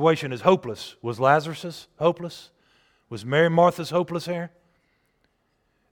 situation is hopeless. Was Lazarus hopeless? Was Mary Martha's hopeless here?